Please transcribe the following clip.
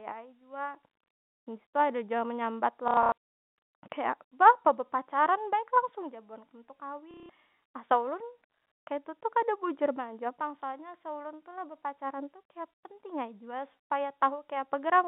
ai jua. Habis tu ada jua menyambat lo kaya, beapa bepacaran? Baik langsung ja buhan kam tu kawin. Asa ulun kaya itu tuh kada bujur banar jua pang. Soalnya lah asa ulun tu lah, bepacaran tuh kaya penting ai jua supaya tahu kayapa gerang